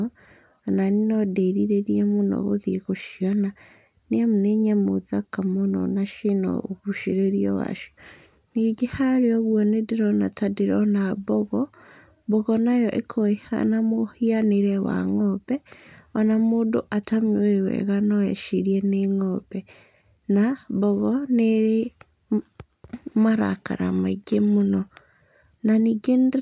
o na niĩ no ndĩĩrirĩrie mũno gũthiĩ gũciona nĩ amu nĩ nyamũ thaka mũno na ciĩna ũgucĩrĩrio wacio. Ningĩ harĩa ũguo nĩ ndĩrona ta ndĩrona mbogo. Mbogo nayo ĩko ĩhana mũhianĩre wa ng'ombe, o na mũndũ atamĩũĩ wega no ecirie nĩ ng'ombe, na, mbogo nĩ ĩrĩ marakara maingĩ mũno. Na ningĩ nĩ